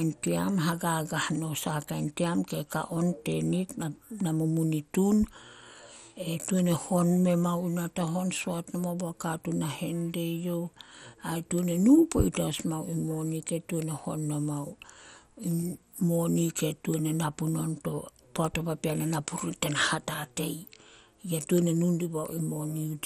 team, hagagah no saho kain team ke ka on tenit namumunitun. E tuan e hon memao in natahon, soat nomo bao katuun na hen dieyouh ai tuan e nu poit as mao in moni ke tuan e hon nomao, in moni ke tuan e na punon to, poat o papean e na purih tana hatatei. Ye tuan e nu dibao in moni